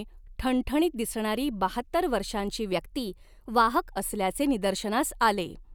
ठणठणीत दिसणारी बहात्तर वर्षांची व्यक्ती वाहक असल्याचे निदर्शनास आले.